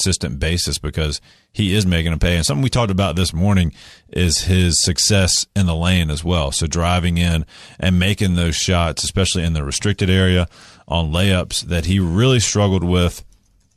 consistent basis because he is making them pay. And something we talked about this morning is his success in the lane as well. So driving in and making those shots, especially in the restricted area on layups that he really struggled with